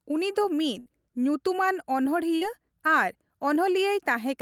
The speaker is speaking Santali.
ᱩᱱᱤ ᱫᱚ ᱢᱤᱫ ᱧᱩᱛᱩᱢᱟᱱ ᱚᱱᱚᱬᱦᱤᱭᱟᱹ ᱟᱨ ᱚᱱᱞᱤᱭᱟᱹᱭ ᱛᱟᱸᱦᱮ